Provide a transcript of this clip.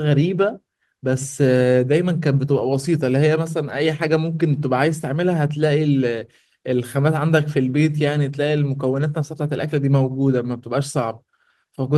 غريبة بس آه، دايما كانت بتبقى بسيطة اللي هي مثلا اي حاجة ممكن تبقى عايز تعملها هتلاقي ال- الخامات عندك في البيت يعني تلاقي المكونات نفسها بتاعت الاكلة دي موجودة ما بتبقاش صعبة فكنت